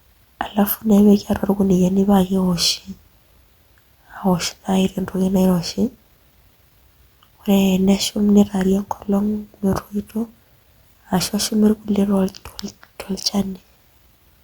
alafu nepiki atua irkuniyiani paa keoshi aaosh irpaek tentoki nairoshi ore nishum nitaari enkolong' metoito ashu eshumi irkulie tolchani.